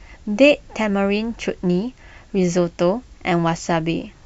Date Tamarind Chutney Risotto and Wasabi